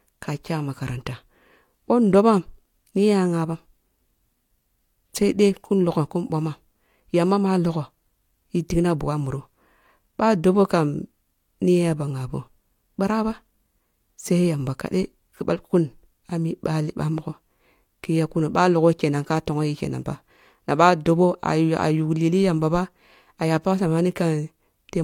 ka kya makaranta boh ndobam niyen ya ngha bam saidas kin logoh kin bomoh yamba ma logho i tig na bugwa muro ъah dobo kam niyen ah ba ngha boh ъira bah sal yamba kadai ki ъlkun ami ъali ъah ogho ki ya kuno ъa’a logho kenan ta tongho yi kenan pha na ъah dbo agu-ayugli lili yamba ba a ya pag samani kan